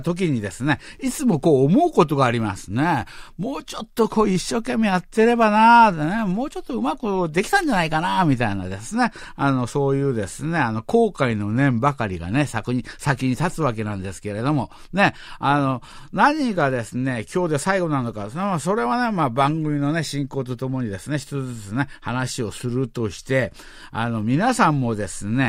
時にですね、いつもこう思うことがありますね。もうちょっとこう一生懸命やってればなー、ね、もうちょっとうまくできたんじゃないかなみたいなですね、あの、そういうですね、あの、後悔の念ばかりがね、先に、先に立つわけなんですけれども、ね、あの、何がですね、今日で最後なのか、そのそれはね、まあ、番組のね、進行とともにですね、一つずつね、話をするとして、あの、皆さんもですね、